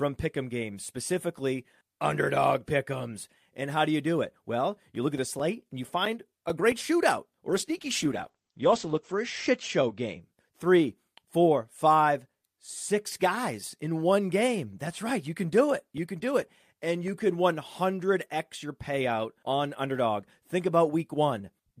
from pick'em games, specifically underdog pick'ems. And how do you do it? Well, you look at the slate and you find a great shootout or a sneaky shootout. You also look for a shit show game. Three, four, five, six guys in one game. That's right. You can do it. You can do it. And you can 100x your payout on underdog. Think about week one.